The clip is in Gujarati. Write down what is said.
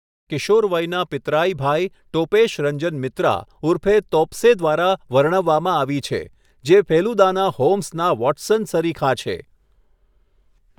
તેમના કિશોરવયના પિતરાઈ ભાઈ ટોપેશ રંજન મિત્રા ઉર્ફે તોપ્સે દ્વારા વર્ણવવામાં આવી છે, જે ફેલુદાના હોમ્સના વોટસન સરીખા છે.